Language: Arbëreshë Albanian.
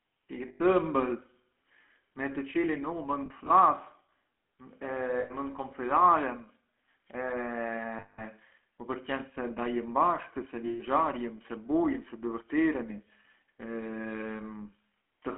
i tëmbël, me të çilin u mënd flas, mënd konfidharem e më përqen se dajëm bashkë, se viaxharjëm, se bujëm, se divërtiremi e të